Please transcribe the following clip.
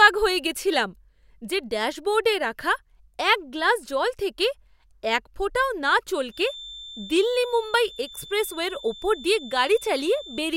হয়ে গেছিলাম যে ড্যাশবোর্ডে রাখা এক গ্লাস জল থেকে এক ফোঁটাও না চলকে দিল্লি মুম্বাই এক্সপ্রেসওয়ের ওপর দিয়ে গাড়ি চালিয়ে বেরিয়ে